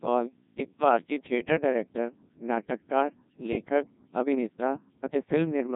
call ਇੱਕ ਭਾਰਤੀ theatre director, ਨਾਟਕਕਾਰ, ਲੇਖਕ, ਅਭਿਨੇਤਾ ਅਤੇ ਫ਼ਿਲਮ